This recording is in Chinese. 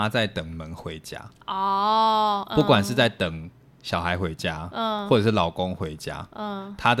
在等门回家哦，不管是在等小孩回家，嗯，或者是老公回家，嗯，她